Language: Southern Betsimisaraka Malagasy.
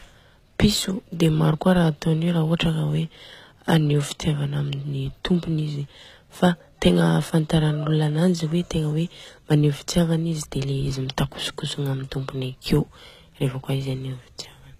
Piso dia maro koa raha ataon'io raha ohatra ka hoe aneho fitiavana amin'ny tompony izy. Fa tegna ahafantaran'olonana ananjy hoe tegna hoe maneho fitiavana izy dia ilay izy mitakosokosogna amin'ny tompony akeo.